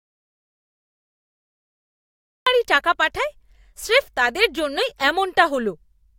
কাঁড়ি টাকা পাঠায়, স্রেফ তাদের জন্যই এমনটা হল!